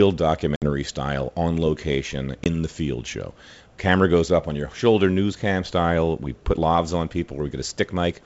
documentary style on location in the field show. Camera goes up on your shoulder, news cam style. We put lavs on people. We get a stick mic,